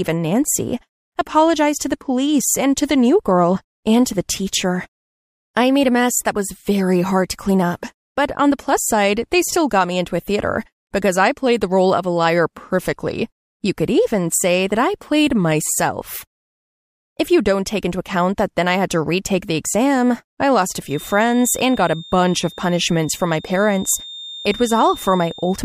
and Nancy, apologize to the police and to the new girl and to the teacher. I made a mess that was very hard to clean up, but on the plus side, they still got me into a theater because I played the role of a liar perfectly. You could even say that I played myself. If you don't take into account that then I had to retake the exam, I lost a few friends and got a bunch of punishments from my parents it was all for my ultimate